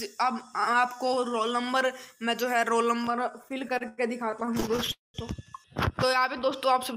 अब आपको roll number मैं जो है रोल नंबर फिल करके दिखाता हूँ दोस्तों तो यहाँ पे दोस्तों आप सब